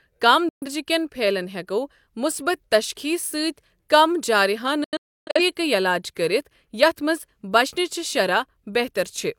كم درجہ كین پھیلن ہیكو مُصبت تشخیص سۭتۍ كم جٲرِحانہٕ طریقہٕ یلاج كرِتھ ،یتھ منٛز بچنٕچہِ شرح بہتر چھِ۔